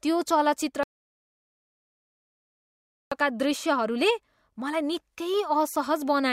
त्यो चलचित्रका दृश्यहरूले मलाई निकै असहज बनायो।